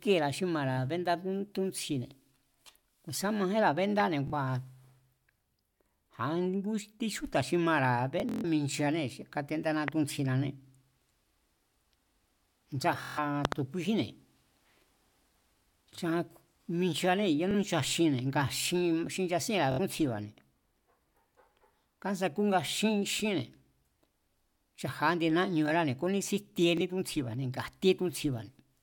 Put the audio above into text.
xí mara̱ bendá túntsjine̱ ku̱ sá majínra̱ béndáne̱ ngua̱ a̱ ngu indi chjúta̱ xi mara̱ bendá mijnchianée̱, káténdáná túntsjinané chaja tu̱ kuijínne̱, chaja mijnchianée̱ yánú ncha xinne̱ ngaa̱ xin xinchasíénra̱ túntsjiba̱ne̱ kásakúnga xínne̱, chajanga índi náñuráne̱ kúnísín jtiení túntsjiba̱ne̱ nga jtíé túntsjiba̱ne̱,